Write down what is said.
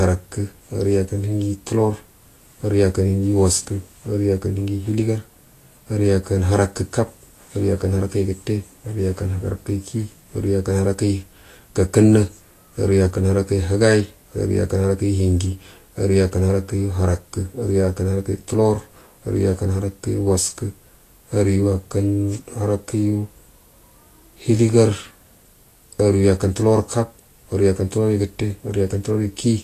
harakə aruyu akkan hinjiyu tulor aruyu akkan hinjiyu waskə aruyu akkan hinyyu hiligar aruyu akkan harakə arriyin akkan harakəgu gətte aruyu akkan harakyu kii aruyu akkan harakyu gakənnə aruya akkan harakəyu higai aruga akkan harakyu hinji aruyu akkau harakəgu harrakə aruyu akkan harakəyu tulor aruyu akkan harakəyu waskə aruyu akkan harakəyu hiligar arugu akkan tulor kab arugu akkan tulorya gətte arugu akkan tulorga kii.